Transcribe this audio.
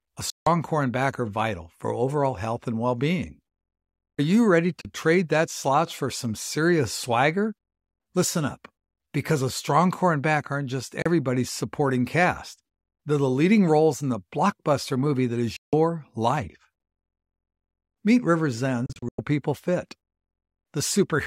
A strong core and back are vital for overall health and well being. Are you ready to trade that slouch for some serious swagger? Listen up, because a strong core and back aren't just everybody's supporting cast. They're the leading roles in the blockbuster movie that is your life. Meet Rivers End's Real People Fit, the superhero